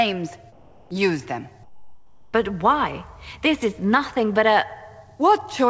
names. Use them. But why? This is nothing but a... What choice